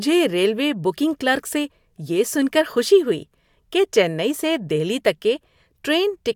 مجھے railway booking clerk سے یہ سن کر خوشی ہوئی کہ چنئی سے دہلی تک کے ٹرین